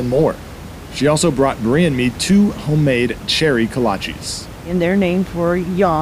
and more. She also brought Bree and me two homemade cherry kolaches. In their name for Jan